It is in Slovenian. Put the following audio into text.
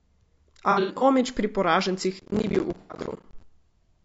Alen Omić pri poražencih ni bil v kadru.